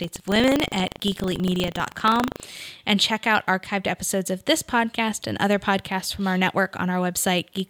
States of Women at geekelitemedia.com and check out archived episodes of this podcast and other podcasts from our network on our website,